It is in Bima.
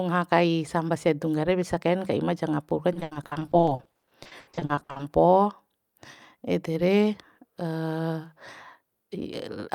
ngaha kai samba sia dungga re misa kain ka ima janga purren janga kampo janga kampo ede re